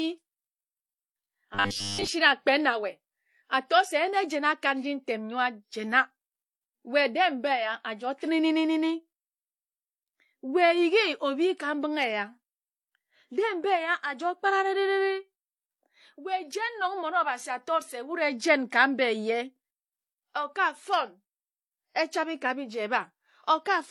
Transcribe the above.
asiri nsiri akpe na wae ator se yin ejen akard nji ntem nyor ajena wae de mba eya de ajor e tini ni ni ni ni ni wae yigi obi ka mbinghe eya de mba eya ajore kparariririri wae jen nong mmon obasi ator se wud ejen ka mba eye okafon echabe ka bi ji eba okafon